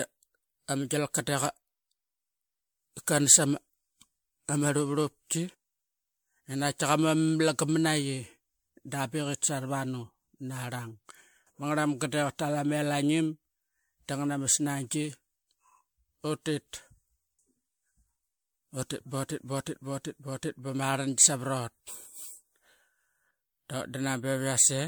qamu ama malanga manaqi da beqit sara vanu na rang mangar mamga deqa tal ama elainim dangan ama sninga utit, utit botit botit botit botit ba ma ringi savaraut dot dana be vi yas ee